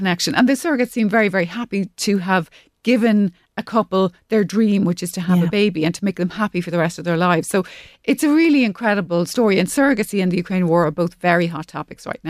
connection. And the surrogates seem very, very happy to have given a couple their dream, which is to have yeah. a baby and to make them happy for the rest of their lives. So it's a really incredible story. And surrogacy and the Ukraine war are both very hot topics right